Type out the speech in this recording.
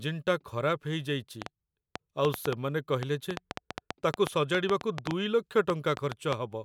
ଇଞ୍ଜିନ୍‌ଟା ଖରାପ ହେଇଯାଇଚି ଆଉ ସେମାନେ କହିଲେ ଯେ ତା'କୁ ସଜାଡ଼ିବାକୁ ୨ ଲକ୍ଷ ଟଙ୍କା ଖର୍ଚ୍ଚ ହବ!